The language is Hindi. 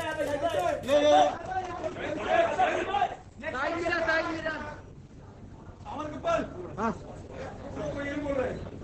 ये ये साइड मेरा साइड मेरा अमर कपल हां सबको यही बोल रहे हैं